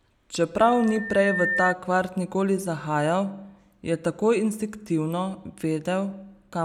Čeprav ni prej v ta kvart nikoli zahajal, je takoj instinktivno vedel,